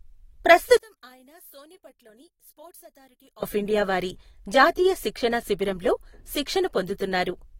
ప్రస్తుతం ఆయన సోనేపట్ లోని స్పోర్ట్స్ అధారిటీ ఆఫ్ ఇండియా వారి జాతీయ శిక్షణా శిబిరంలో శిక్షణ పొందుతునన్నారు.